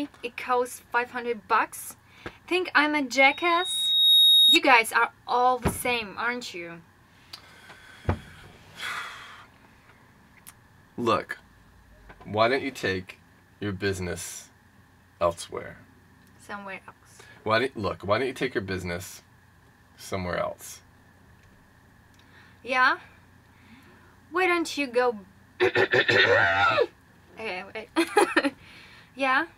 it costs 500 bucks? Think I'm a jackass? You guys are all the same, aren't you? Look, why don't you take your business elsewhere? Somewhere else. Why don't, look, why don't you take your business somewhere else? Yeah? Why don't you go... Okay, wait. yeah?